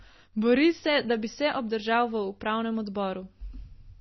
Bori se, da bi se obdržal v upravnem odboru.